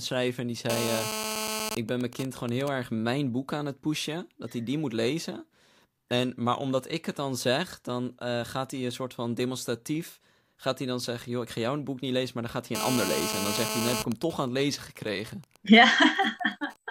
schrijver die zei: eh, Ik ben mijn kind gewoon heel erg mijn boek aan het pushen, dat hij die moet lezen. En, maar omdat ik het dan zeg, dan eh, gaat hij een soort van demonstratief. Gaat hij dan zeggen: Joh, ik ga jouw boek niet lezen, maar dan gaat hij een ander lezen. En dan zegt hij: Dan heb ik hem toch aan het lezen gekregen. Ja.